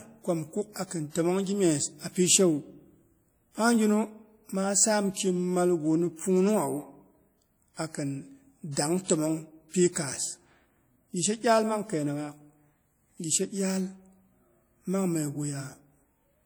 ko mi kuk akin təmong gimyes apishe wu, pangnyinu maa saam kim malgu ni pungnunghawu, a kin dang təmong pi kaas. Gi she iyal mang keinangnhaak gi she iyal mang meguya